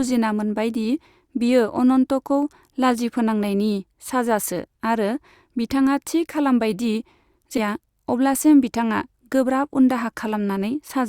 बुजिना मोनबाय दि बियो अनन्तखौ लाजि फोनांनायनि साजासो आरो बिथाङा थि खालामबाय दि अब्लासिम बिथाङा गोब्राब उनदाहा खालामनानै साजा